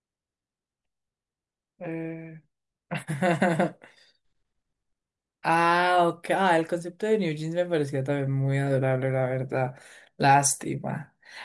eh. Ah, ok. Ah, el concepto de New Jeans me parecía también muy adorable, la verdad. Lástima.